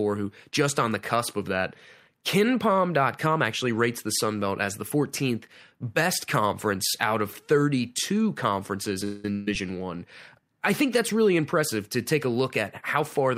4 who just on the cusp of that. KenPom.com actually rates the Sun Belt as the 14th best conference out of 32 conferences in Division 1. I think that's really impressive to take a look at how far